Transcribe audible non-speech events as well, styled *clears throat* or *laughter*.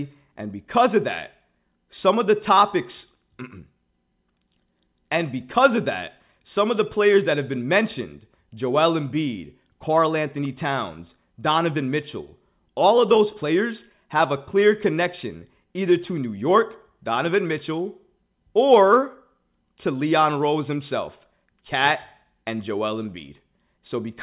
And because of that, some of the topics *clears throat* And because of that, some of the players that have been mentioned, Joel Embiid, Karl-Anthony Towns, Donovan Mitchell, all of those players have a clear connection either to New York, Donovan Mitchell, or to Leon Rose himself, KAT and Joel Embiid. So because